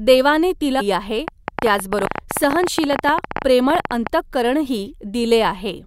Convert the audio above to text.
देवाने तिला आहे, त्याच बरोबर सहनशिलता, प्रेमळ अंतकरणही दिले आहे.